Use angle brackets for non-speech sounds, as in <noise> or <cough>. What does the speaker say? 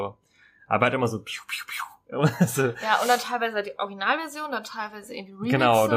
Aber halt immer so... Piu, piu, piu. <laughs> so. Ja, und dann teilweise die Originalversion, dann teilweise irgendwie Remix. Genau, da